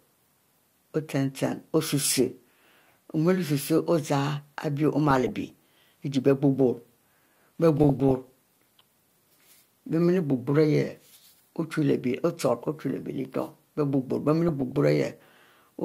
o' chin-chin o' sulsule, omiele susuih ozan bie omle leh bie ori-gori bie miele gori-gori ihieh, ochuri otuie leh bie leh utei oru utei